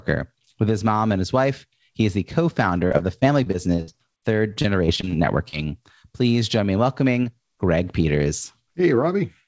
Networker. With his mom and his wife, he is the co founder of the family business, Third Generation Networking. Please join me in welcoming Greg Peters. Hey, Robbie.